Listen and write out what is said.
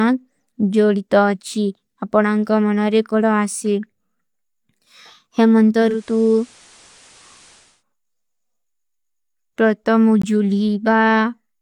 ଜୋଲୀତା ଚୀ, ଅପନାଂକା ମନାରେ କୋଲା ଆସିର। ହେମନ୍ତରୁତୁ ତୁରତମୁ ଜୁଲୀବା